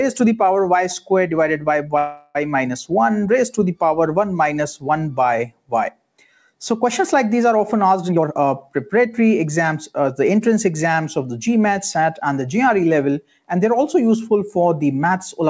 raised to the power y square divided by y minus 1 raised to the power 1 minus 1 by y. So questions like these are often asked in your uh, preparatory exams, uh, the entrance exams of the GMAT, SAT and the GRE level and they're also useful for the maths